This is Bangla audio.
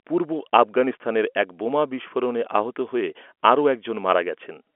পূর্ব আফগানিস্তানের এক বোমা বিস্ফোরণে আহত হয়ে আরও একজন মারা গেছেন।